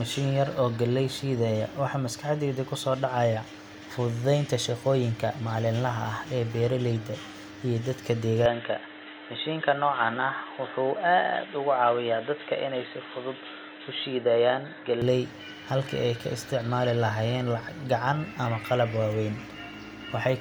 mashin yar oo galey shidayo, waxa maskaxdeyda kusodacayah fududenta shaqoyinka malinlaha ah ee beraleyda dadka denka, mashinkan nocan ah wuxu aad ogacawiyah dadka inay sifudud ushidayan galey halki aay ka istacmali lahayen gacan ama qalab waweyn, waxay